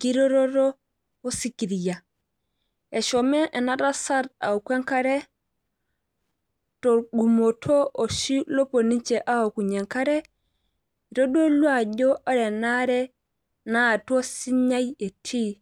enkirototo soikiria. eshomo ena tasat aoku enkare torgumoto oshi opuo ninche aokunye enkare, eitodolu ajo ore enaare naa atua osinyaei eti.